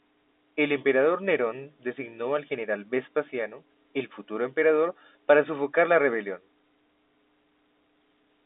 El emperador Nerón designó al general Vespasiano, el futuro emperador, para sofocar la rebelión.